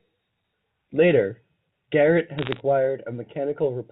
Later, Garrett has acquired a mechanical